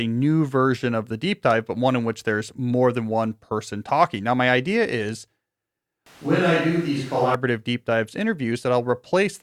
a new version of the deep dive, but one in which there's more than one person talking. Now, my idea is when I do these collaborative deep dives interviews, that I'll replace